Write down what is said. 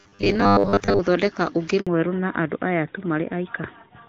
ĩ no ũhote gũthondeka ũngĩ mwerũ na andũ aya tũ marĩ aika